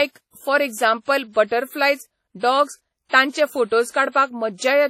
for example butterflies dogs तांचे photos काडपाक मज्जा